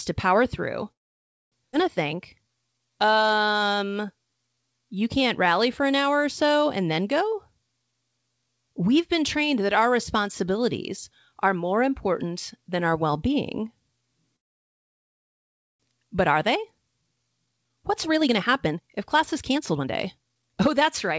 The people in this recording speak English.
to power through, going to think, um, you can't rally for an hour or so and then go? We've been trained that our responsibilities are more important than our well being. But are they? What's really going to happen if class is canceled one day? Oh, that's right.